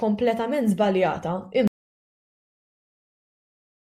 kompletament żbaljata